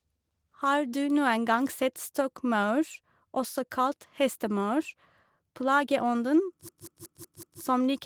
Har du noen gang sett stokkmaur, også kalt hestemaur, plageånden som